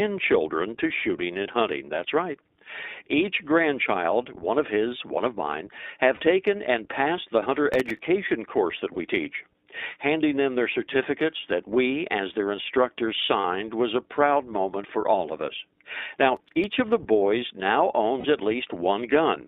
grandchildren to shooting and hunting. That's right. Each grandchild, one of his, one of mine, have taken and passed the hunter education course that we teach. Handing them their certificates that we, as their instructors, signed was a proud moment for all of us. Now, each of the boys now owns at least one gun,